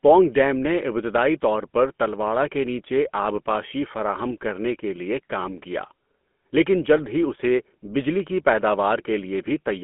pong dam نے ابتدائی طور پر تلواڑہ کے نیچے آبپاشی فراہم کرنے کے لیے کام کیا لیکن جلد ہی اسے بجلی کی پیداوار کے لیے بھی تیار